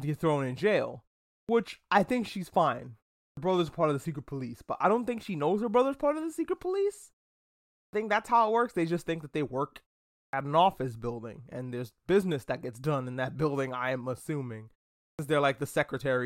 get thrown in jail, which I think she's fine. Her brother's part of the secret police, but I don't think she knows her brother's part of the secret police. think that's how it works. They just think that they work at an office building and there's business that gets done in that building, I am assuming. Since they're like the secretaries